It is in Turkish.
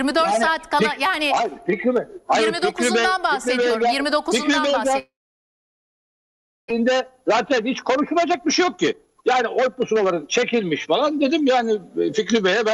24 yani, saat kala fik, yani hayır, fikrimi, hayır, 29'undan bahsediyorum. Fikri 29'undan fikri bahsediyorum. geldiğinde zaten hiç konuşulacak bir şey yok ki. Yani oy pusulaları çekilmiş falan dedim yani e, Fikri Bey'e ben